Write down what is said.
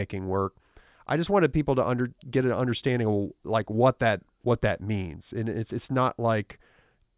work. I just wanted people to under get an understanding of like what that what that means, and it's it's not like